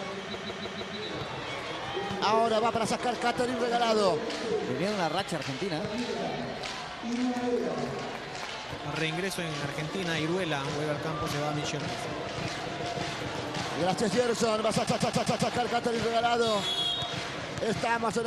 Ahora va para sacar Catarín regalado. viene una racha argentina. Reingreso en Argentina, Iruela, vuelve al campo, se va a Michel. Gracias Gerson, va a sacar Catarín regalado. Estamos en